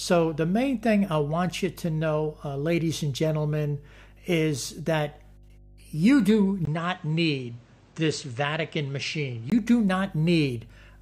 So, the main thing I want you to know, uh, ladies and gentlemen, is that you do not need this Vatican machine. You do not need